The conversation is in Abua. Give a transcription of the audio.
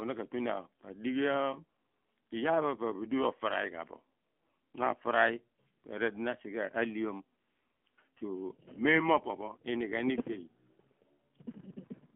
na ka tue ni adighi iyaar pho epe buli rofry ghan bobna fry erol daadi na asighe aleom so mem mo opo pho iinighe ni igey